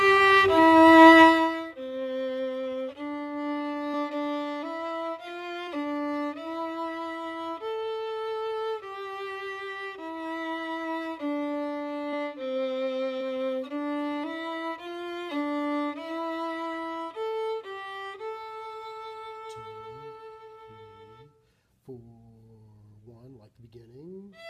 four, one, like the beginning.